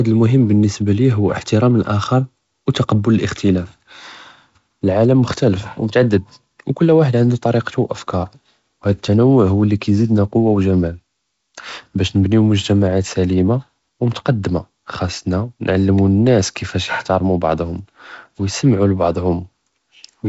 אלְמֻהִם בִּנְסִבְּה לִי הֻוַא اِחְתִרַאם אלאַאחֶ׳ר וְתַקַבֻּל אלאִחְתִלַאף, אלְעַאלַם מֻכְּתַלִף וּמֻתַעַדִּד וְכֻּל וַאחֶד עַנְדוּ טַרִיקְתוּ וְאַפְכַארוּ, וְהַאד אֶתְּנוּוּע הֻוַא לִי כִּיְזִידְנַא קֻוַּה וְגַ׳מַאל, בַּאש נְבְּנִיוּ מֻגְ׳תַמַעַאת סַלִימַה וּמֻתַקַדִּמַה, חַ׳אסְנַא נְעַלְּמוּ אֶנָּאס כִּיפַאש יִחְתַארְמוּ בַּעְדְהֻם, וְיִסְמְעוּ לִבַּעְדְהֻם